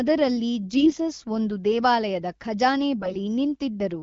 ಅದರಲ್ಲಿ ಜೀಸಸ್ ಒಂದು ದೇವಾಲಯದ ಖಜಾನೆ ಬಳಿ ನಿಂತಿದ್ದರು.